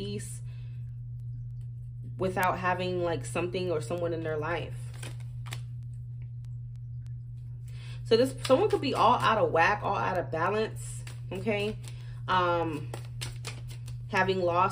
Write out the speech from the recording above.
peace without having like something or someone in their life. So this someone could be all out of whack, all out of balance, okay? Um, having lost